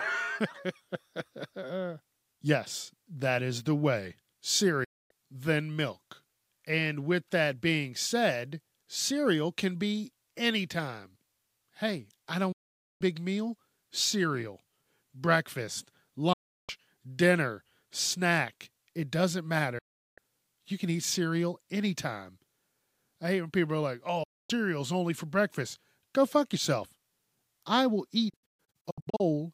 Yes, that is the way. Cereal, then milk. And with that being said, cereal can be any time. Hey, I don't big meal. Cereal, breakfast, lunch, dinner, snack. It doesn't matter. You can eat cereal anytime. I hate when people are like, oh, cereal's only for breakfast. Go fuck yourself. I will eat a bowl